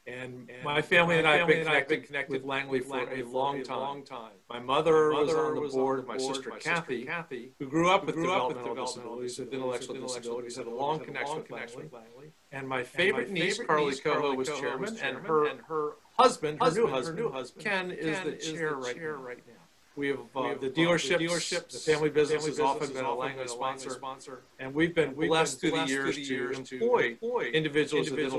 And my family and I have been connected with Langley for a long time. My mother was on the board, my sister Kathy, who grew up with developmental disabilities, with intellectual disabilities, had a long connection with Langley. And my favorite niece, Carly Coho, was chairman, and her husband, her new husband, Ken, is the chair right now. We have uh, the dealerships, the family business has often been a Langley sponsor, and we've been blessed through the years to employ individuals